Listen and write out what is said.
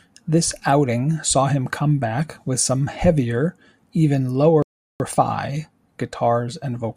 This outing saw him come back with some heavier, even lower-fi guitars and